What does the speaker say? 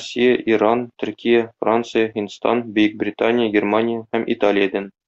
Россия, Иран, Төркия, Франция, Һиндстан, Бөекбритания, Германия һәм Италиядән.